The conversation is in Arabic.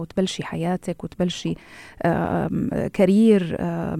وتبلشي حياتك وتبلشي كارير آه،